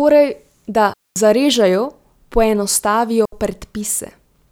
Torej, da zarežejo, poenostavijo predpise.